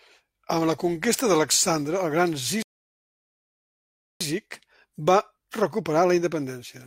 Amb la conquesta d'Alexandre el gran Cízic va recuperar la independència.